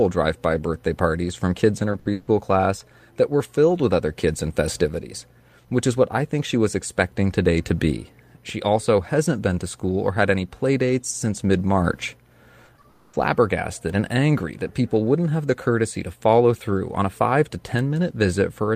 drive by birthday parties from kids in her preschool class that were filled with other kids and festivities, which is what I think she was expecting today to be. She also hasn't been to school or had any playdates since mid March. flabbergasted and angry that people wouldn't have the courtesy to follow through on a 5 to 10 minute visit for a